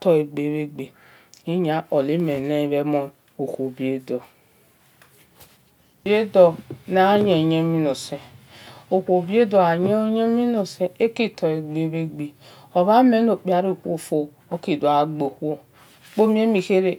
gbe inia oli mele mhe mhie okhuo bio dor bio dor na yen-yemhi nose okhuo bio dor gha yen uyen mhi nose eki tor bhegbe-bhege omha mel no kpia rio khu fo oki dor gba gbo khuo kpomie mhi khere